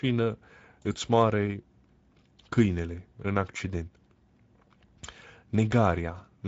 mașină, îți moare câinele în accident. Negarea.